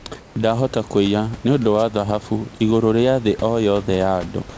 ndahota kũiya nĩ ũndũ wa dhahabũ igũrũ ria thĩ o yothe ya andũ